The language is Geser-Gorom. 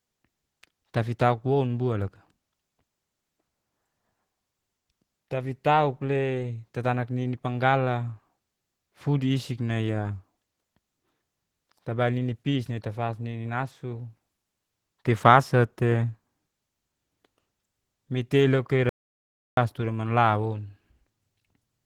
tafitauk woun bualoka. Tafitau letatanak nini panggala fudiisik naya tabail ninipis natafas nininasu, tifasa tei. Mitei loka ira taifas tuda manla woun.